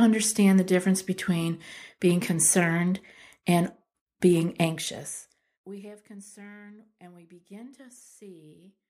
understand the difference between being concerned and being anxious. We have concern and we begin to see